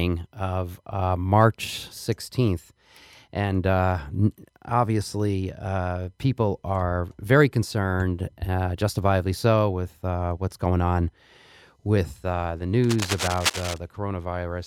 of uh, March 16th. And uh, obviously, uh, people are very concerned, uh, justifiably so, with what's going on with uh, the news about uh, the coronavirus